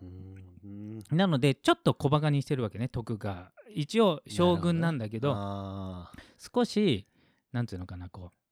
なので、ちょっと小馬鹿にしてるわけね、徳川。一応、将軍なんだけど、ど少し、なんていうのかな、こう、